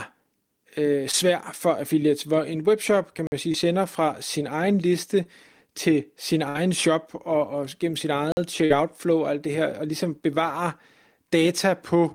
øh, svær for affiliates, hvor en webshop, kan man sige, sender fra sin egen liste til sin egen shop og, og gennem sit eget checkout flow og alt det her, og ligesom bevare data på